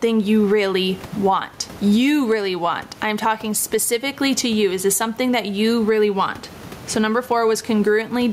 you really want? You really want. I'm talking specifically to you. Is this something that you really want? So, number four was congruently